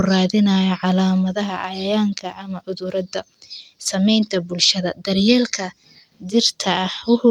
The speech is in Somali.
radhinaya calamaadhaha cayayanka ama cudhuradaa, samenta bulshaada daryeelka dirtaa wuxuu